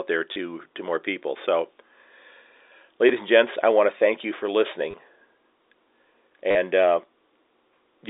there to to more people. So ladies and gents, I want to thank you for listening. And uh, yeah,